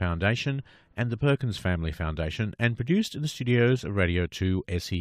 Foundation and the Perkins Family Foundation and produced in the studios of Radio 2SER